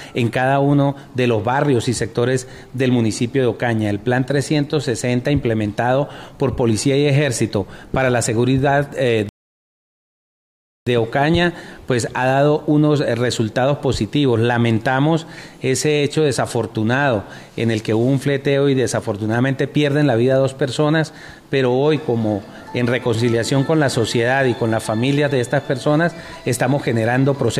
en cada uno de los barrios y sectores del municipio de Ocaña. El plan 360 implementado por Policía y Ejército para la seguridad eh, de Ocaña, pues ha dado unos eh, resultados positivos. Lamentamos ese hecho desafortunado en el que hubo un fleteo y desafortunadamente pierden la vida dos personas, pero hoy como en reconciliación con la sociedad y con las familias de estas personas, estamos generando procesos